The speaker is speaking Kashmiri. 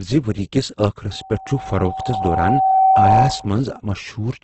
ز ؤرۍ یہ کس ٲخرس پیٹھ چھ فروختس دوران آیکیا ہس منز مشہور